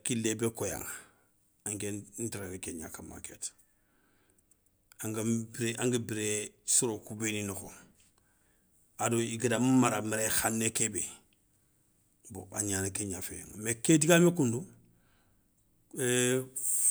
kilé bé koyaŋa, anké ntéréné kégna kamaŋa kéta angam anga biré soro kou béni nokho ado i gada mara méré khané ké bé, bo agnana kégna féyé mais ké digamé koundou